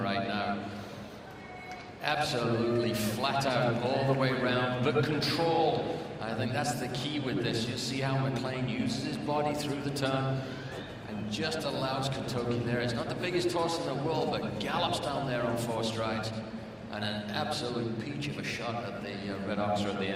right now. Absolutely flat out all the way around, but controlled. I think that's the key with this. You see how McLain uses his body through the turn just allows Kotoki there. It's not the biggest horse in the world, but gallops down there on four strides. And an absolute peach of a shot at the uh, Red Oxer at the